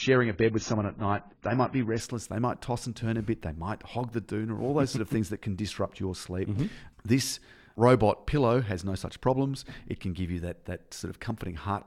sharing a bed with someone at night, they might be restless, they might toss and turn a bit, they might hog the doona, all those sort of things that can disrupt your sleep. Mm-hmm. This Robot Pillow has no such problems. It can give you that, that sort of comforting heartbeat,